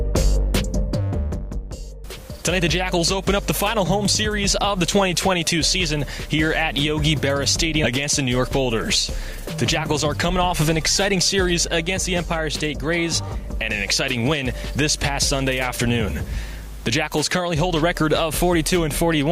Tonight, the Jackals open up the final home series of the 2022 season here at Yogi Berra Stadium against the New York Boulders. The Jackals are coming off of an exciting series against the Empire State Grays and an exciting win this past Sunday afternoon. The Jackals currently hold a record of 42 and 41